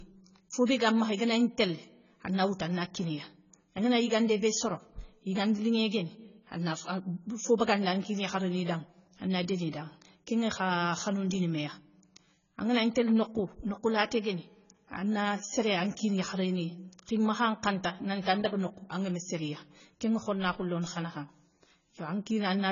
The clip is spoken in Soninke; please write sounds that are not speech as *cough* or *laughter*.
fobé ga makha iganagni télé, ana woutou ana kiniya, anga na yigandé bé soro, yigande linŋé nguéni, ana *hesitation* fo bagandi an kina yakharou ni dan nŋa, ana déni i da ŋa. Kén kha khanou ndi méya. Angana gni télé nokhou, nokhou laté guéni, ana séré an kina yakharéni, khimakha nkhanta nanta ndaga nokhou angama sériya, kénŋa khonakhou lo na kha nakha yo an kina ana